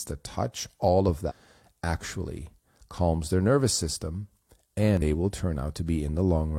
the touch, all of actually calms their nervous system and they will turn out to be, in the long